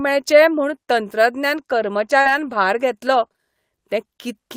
मेळचे म्हूण तंत्रज्ञान कर्मचाऱ्यान भार घेतलो तें कितलें